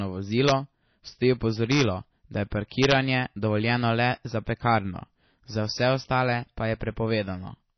vozilo, stoji opozorilo, da je parkiranje dovoljeno le za pekarno, za vse ostale pa je prepovedano.